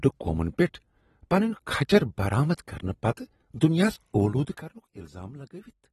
قومن پیٚٹھ پنٕنۍ کچھر برآمد کرنہٕ پتہٕ دنیاہس آلودٕ کرنک الزام لگٲوتھ؟